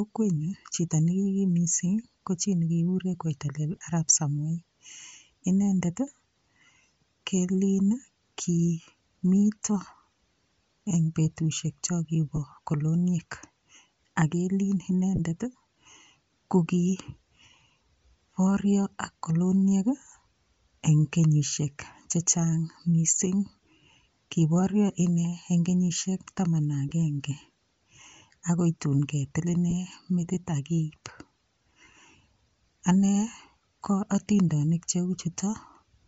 kokwenyu chito nikikim mising' ko chi nikikikure koitalel arap samoei inendet kelin ki mito eng' betushiek cho kibo koloniek akelin inendet ko kiborio ak koloniek eng' kenyishek chechang' mising' kiborio ine eng' kenyishek taman ak agenge akoi tun ketil ine metit akeip ane ko otindonik cheu chuto